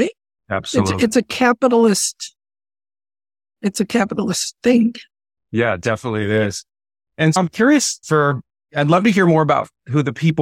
Absolutely. It's, it's a capitalist. It's a capitalist thing. Yeah, definitely it is. And I'm curious for, I'd love to hear more about who the people